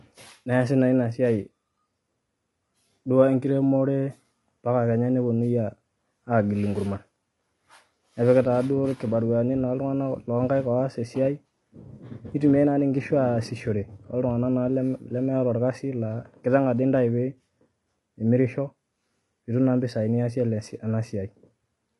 neesi naa ina siai duo enkiremore mpaka kenya neponunui aagil inkurman. Nepiki taaduo irkibaruani naa iltung'anak loo nkaek oas esiai nitumiai naa tii nkishu aasishore toltung'anaka naa meeta orkasi naa enkiteng' ade intayu pee imirisho pee itum naa mpisai niasie ena siai.